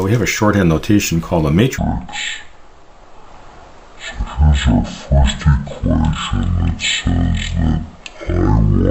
we have a shorthand notation called a matrix. So here's our first equation that says that I1